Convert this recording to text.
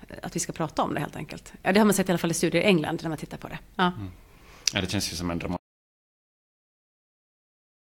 eh, att vi ska prata om det helt enkelt. Ja, det har man sett i alla fall i studier i England när man tittar på det. Ja. Mm. ja det känns ju som en